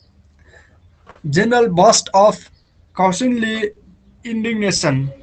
General burst of cousinly indignation.